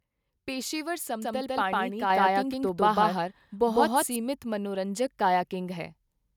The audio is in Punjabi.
ਪੇਸ਼ੇਵਰ ਸਮਤਲ ਪਾਣੀ ਕਾਈਆਕਿੰਗ ਤੋਂ ਬਾਹਰ, ਬਹੁਤ ਸੀਮਤ ਮਨੋਰੰਜਕ ਕਾਈਆਕਿੰਗ ਹੈ।